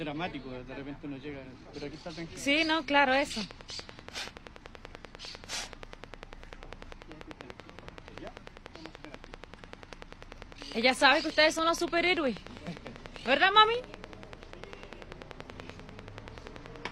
dramático, de repente no llega. Pero aquí está tranquila. Sí, no, claro, eso. Ella sabe que ustedes son los superhéroes. ¿Verdad, mami?